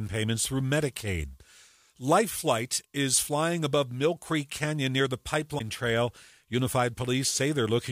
payments through Medicaid. Life Flight is flying above Millcreek Canyon near the Pipeline Trail. Unified police say they're looking